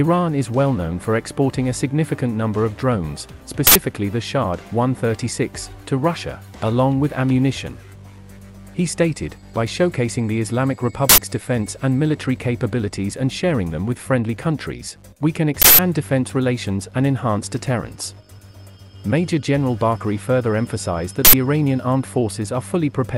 Iran is well known for exporting a significant number of drones, specifically the Shahed 136, to Russia, along with ammunition. He stated, by showcasing the Islamic Republic's defense and military capabilities and sharing them with friendly countries, we can expand defense relations and enhance deterrence. Major General Bagheri further emphasized that the Iranian armed forces are fully prepared